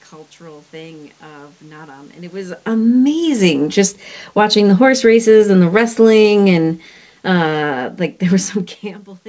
cultural thing of Nadam. And it was amazing just watching the horse races and the wrestling and uh like there was some gambling